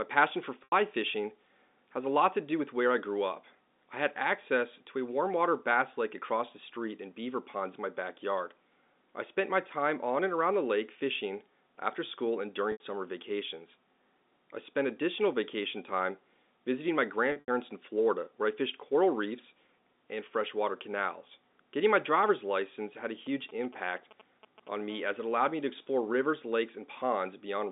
passion for fly fishing has a lot to do with where I grew up. I had access to a warm water bass lake across the street and beaver ponds in my backyard. I spent my time on and around the lake fishing after school and during summer vacations. I spent additional vacation time visiting my grandparents in Florida, where I fished coral reefs and freshwater canals. Getting my driver's license had a huge impact on me as it allowed me to explore rivers, lakes, and ponds beyond